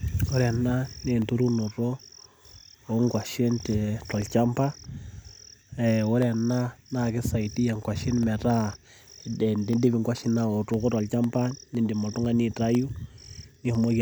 Ore ena na enturunoto onkwashen te tolchamba. Ore ena, na kisaidia inkwashen metaa tenidip inkwashen aotoko tolchamba, nidim oltung'ani aitayu, nitumoki